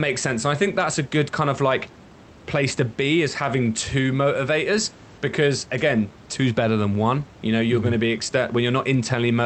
makes sense. And I think that's a good kind of like place to be is having two motivators because again, two's better than one. You know, you're mm-hmm. going to be ext when you're not internally